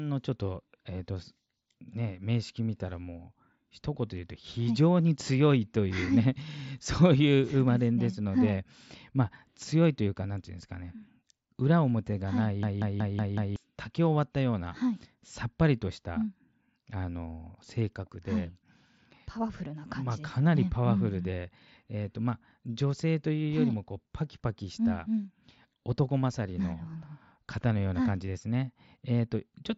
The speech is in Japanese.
んのちょっと,、えーとね、名式見たらもう一言で言うと非常に強いというね、はい、そういう生まれんですので、ねはい、まあ強いというか何て言うんですかね、うん、裏表がない、は竹を割ったような、はい、さっぱりとした、うん、あの性格で、パワフルな感じ、まあ、かなりパワフルで、うん、えーとまあ、女性というよりもこう、パキパキした男勝りの方のような感じですね。はい、えーと、ちょっ